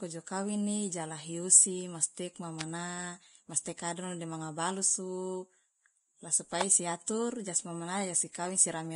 jo kawin ne ja lahi osi mastekemomana masteke adono de manga balusu la supaya isi atur jas momana jasi kawin isi rame